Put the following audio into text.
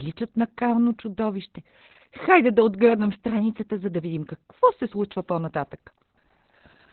приличат на кално чудовище. Хайде да отгърнем страницата, за да видим какво се случва по-нататък.